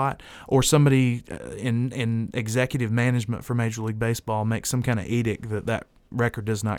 or somebody uh, in in executive management for major league baseball makes some kind of edict that that record does not